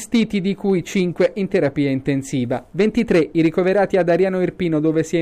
assistiti, di cui 5 in terapia intensiva. 23 i ricoverati ad Ariano Irpino, dove si è